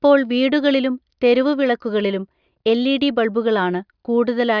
ഇപ്പോൾ വീടുകളിലും തെരുവുവിളക്കുകളിലും എൽഇഡി ബൾബുകളാണ് കൂടുതലായി